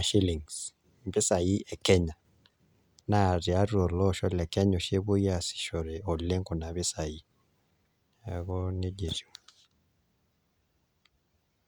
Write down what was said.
Shillings mpisaai e Kenya naa tiatua ele osho le Kenya oshi epuo aasishore oleng' kuna pisaai, neeku nijia etiu.